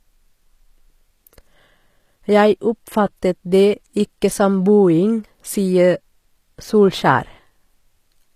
- Jeg oppfattet det ikke som buing, sier Solskjær.